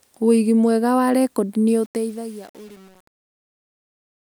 Wĩigi mwega wa rekodi nĩ ũteihagia ũrĩmi mwega wa karati.